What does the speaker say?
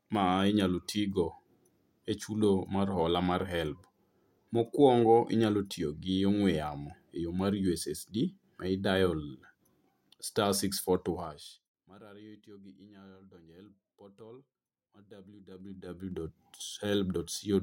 ma inyalo tigo e chudo mar hola mar HELB. Mokwongo inyalo tiyo gi ong'we yamo e yo mar USSD ma i dial star six four two hash. Marariyo itiyo gi inya donje HELB potol, mar www.helb.co.ke.